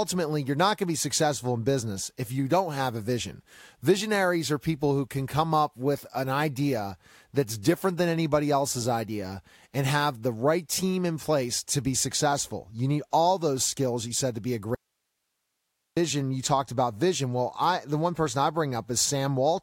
ultimately you're not going to be successful in business if you don't have a vision. Visionaries are people who can come up with an idea that's different than anybody else's idea and have the right team in place to be successful. You need all those skills you said to be a great vision. You talked about vision. Well, I the one person I bring up is Sam Walton